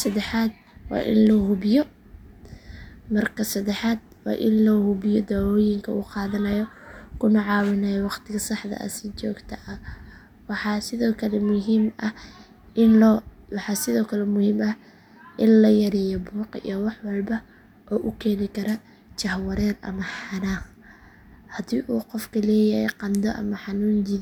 saddexaad waa in loo hubiyaa daawooyinka uu qaadanayo kuna caawinayo waqtiga saxda ah si joogto ah. Waxaa sidoo kale muhiim ah in la yareeyo buuqa iyo wax walba oo ku keeni kara jahwareer ama xanaaq. Haddii uu qofka leeyahay qandho ama xanuun